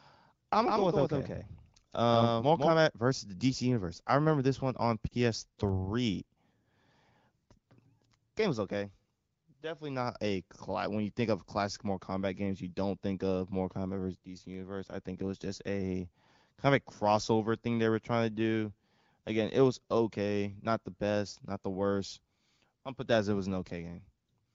I'm gonna go with okay. More um, Mortal Kombat versus the DC Universe. I remember this one on PS3. Game was okay. Definitely not a cla- when you think of classic Mortal Kombat games, you don't think of Mortal Kombat versus DC Universe. I think it was just a kind of a crossover thing they were trying to do. Again, it was okay, not the best, not the worst. i gonna put that as it was an okay game.